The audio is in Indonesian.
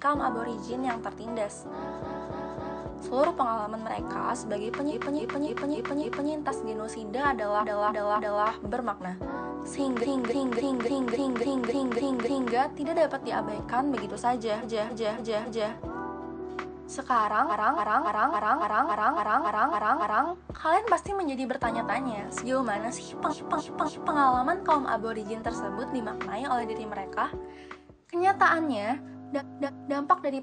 kaum aborigin yang tertindas. Seluruh pengalaman mereka sebagai penyintas genosida adalah bermakna, sehingga tidak dapat diabaikan begitu saja. Sekarang, kalian pasti menjadi bertanya-tanya sejauh mana sih pengalaman kaum aborigin tersebut dimaknai oleh diri mereka? Kenyataannya, dampak dari